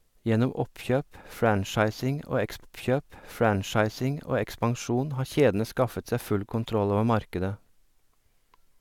Gjennom oppkjøp, franchising og ekspansjon har kjedene skaffet seg full kontroll over markedet.